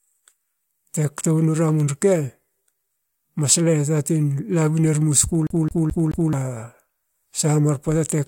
te kto wnu ramun rke masle tatin labin ermu school saha mar pota te